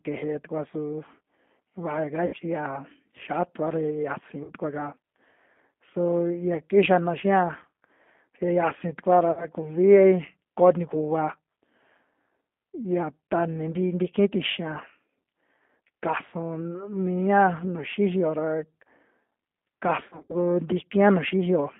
keje tukua su vaa yaka chi yia xatua ra ya yiasi ku tukua'ka su ya kixana xia ya yasi tukua ra kuvi koo tikua ya tani ntii ntiki tixia kasu miaa nuju xiyo ra, kasu tuku ntikia nuju xiyo